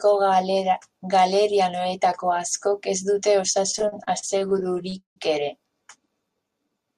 galerianoetako askok ez dute osasun asegururik ere.